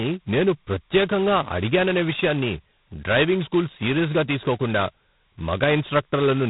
నేను ప్రత్యేకంగా అడిగాననే విషయాన్ని డ్రైవింగ్ స్కూల్ సీరియస్గా తీసుకోకుండా, మగ ఇన్స్ట్రక్టర్లను